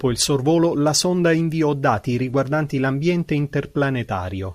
il sorvolo la sonda inviò dati riguardanti l'ambiente interplanetario.